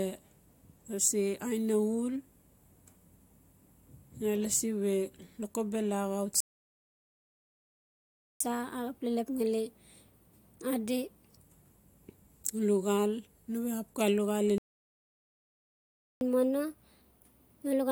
iaa se iana ul, ia lasi we lokobel a axau tsa axap lelep ngali adi luxal newe axap ka luxal ngan mono no luxal